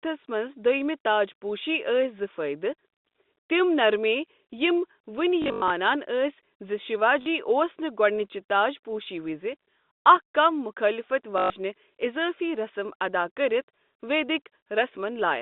منٛز دوٚیِمہِ تاج پوٗشی ٲسۍ زٕ فٲیدٕ، تِم نرمییہ یم وٕنہِ یہِ مانان ٲسۍ زِ شوا جی اوس نہٕ گوڈنِچہِ تاج پوٗشی وِز، اكھ كم مخٲِلفت واجینہِ اِضٲفی رسم ادا كرِتھ ،ویدِک رسمن لایكھ